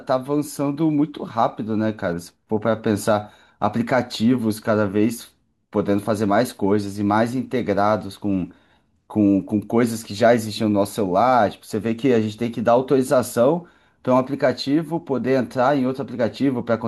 tá avançando muito rápido, né, cara? Se for para pensar, aplicativos cada vez podendo fazer mais coisas e mais integrados com, com coisas que já existiam no nosso celular. Tipo, você vê que a gente tem que dar autorização para um aplicativo poder entrar em outro aplicativo para